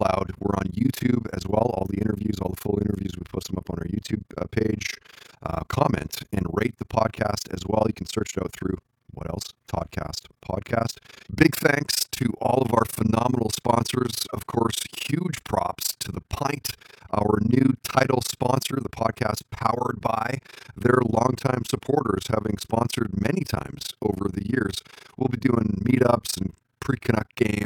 We're on YouTube as well. All the interviews, all the full interviews, we post them up on our YouTube uh, page. Uh, comment and rate the podcast as well. You can search it out through what else? Toddcast podcast. Big thanks to all of our phenomenal sponsors. Of course, huge props to The Pint, our new title sponsor, the podcast powered by their longtime supporters, having sponsored many times over the years. We'll be doing meetups and pre-Canuck games